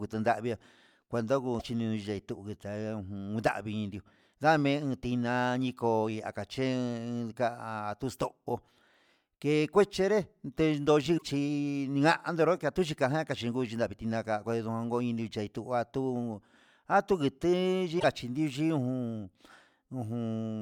ndunden ndavi'a kuenta ko'o kachinuyei tuketa ujun ndavii ndame tiná yin ko'o inka chen ya'a tuu exto'o ke kuechenre tendo yinguichí, ningaka yuketa ajan kachinro ni tiná ndaka kuenro inki cheitu ngua tun atuetin yin inka chindin diun, un ujun